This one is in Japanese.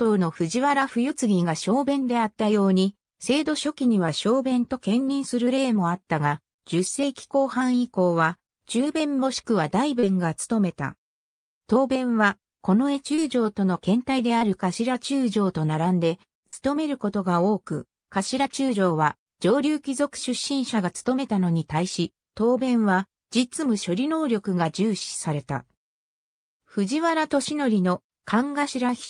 党の藤原冬次が小弁であったように、制度初期には小弁と兼任する例もあったが、10世紀後半以降は、中弁もしくは大弁が務めた。答弁は、この絵中将との検体である頭中将と並んで、務めることが多く、頭中将は、上流貴族出身者が務めたのに対し、答弁は実務処理能力が重視された。藤原敏則の勘頭秘